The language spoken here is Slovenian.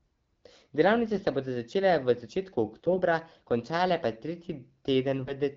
Delavnice se bodo začele v začetku oktobra, končale pa tretji teden v